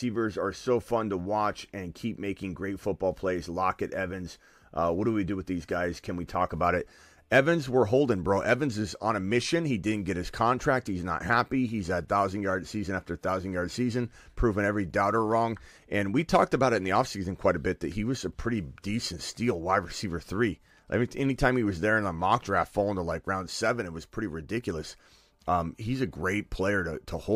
receivers are so fun to watch and keep making great football plays. Lockett, Evans. Uh, what do we do with these guys? Can we talk about it? Evans, we're holding, bro. Evans is on a mission. He didn't get his contract. He's not happy. He's at 1,000 yard season after 1,000 yard season, proving every doubter wrong. And we talked about it in the offseason quite a bit that he was a pretty decent steal wide receiver three. I mean, anytime he was there in a mock draft, falling to like round seven, it was pretty ridiculous. Um, he's a great player to, to hold.